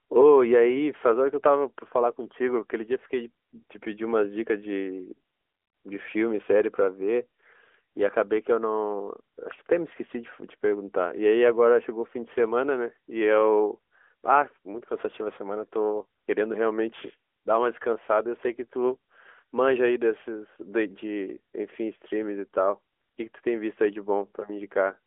Ô, e aí, faz hora que eu tava pra falar contigo, aquele dia eu fiquei de te pedir umas dicas de, de filme, série pra ver, e acabei que eu não. Acho que até me esqueci de, te perguntar. E aí agora chegou o fim de semana, né? E eu. Ah, muito cansativa a semana, tô querendo realmente dar uma descansada. Eu sei que tu manja aí desses, de, de, enfim, streams e tal. O que que tu tem visto aí de bom pra me indicar?